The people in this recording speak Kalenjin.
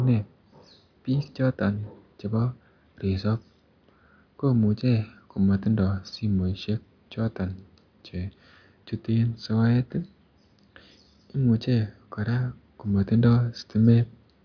bik choton chebo resob komuche ko matindoi simoisiek Che chuten soet ii imuche kora kimatindoi sitimet